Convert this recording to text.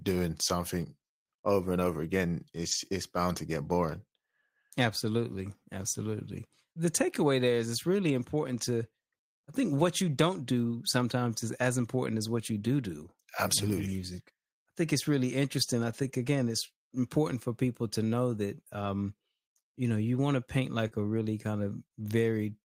doing something over and over again, it's it's bound to get boring. Absolutely. Absolutely. The takeaway there is it's really important to, I think what you don't do sometimes is as important as what you do do. Absolutely. Music. I think it's really interesting. I think, again, it's important for people to know that, um, you know, you want to paint like a really kind of varied